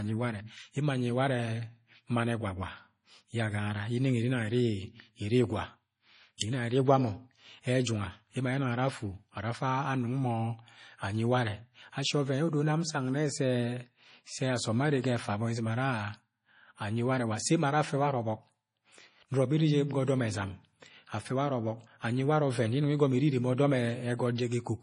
anyi ware emo anyi warre mann ẹgwa gwa ye, agagare yẹ inong ire ginang iri igwa irinang iri igwa mọ ejunga emo are ginang ara afu ara afa anong mọ anyi ware ashi ọvẹn yẹ odo nsang nne sẹ asọm bẹ ere ga efa abọni izɨ̃m are anyi ware wa, sẹ emo abọni izɨ̃m ara afe ware obok nọrọ bẹ ire je ga odom ẹzam anyi ureme ọdọm egọt jẹ ga